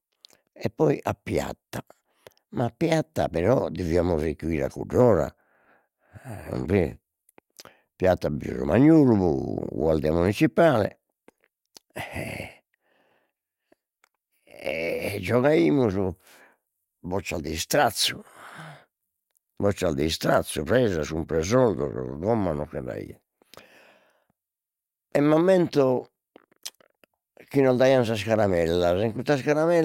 E poi a piatta, ma a piatta però deviamus recuire a cudd'ora, e in piatta bi fit Romagnolu, guardia municipale e giogaimus boccias de istrazzu, boccias de istrazzu, pedras cun presolzos, gommas nocche nd'aiat e m'ammento chi nos daian sas caramellas e in custa